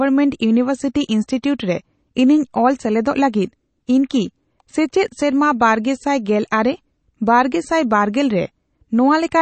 government university institute ᱨᱮ ᱤᱧᱤᱧ ᱚᱞ ᱥᱮᱞᱮᱫᱚᱜ ᱞᱟᱹᱜᱤᱫ, ᱤᱧ ᱠᱤ ᱥᱮᱪᱮᱫ ᱥᱮᱨᱢᱟ ᱵᱟᱨᱜᱮᱥᱟᱭ ᱜᱮᱞ ᱟᱨᱮ ᱼᱵᱟᱨᱜᱮᱥᱟᱭ ᱵᱟᱨᱜᱮᱞ ᱨᱮ ᱱᱚᱣᱟ ᱞᱮᱠᱟᱱ